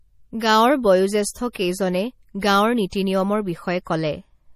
গাঁওৰ বয়োজেষ্ঠ কেইজনে গাওঁৰ নীতি নিয়মৰ বিষয়ে কলে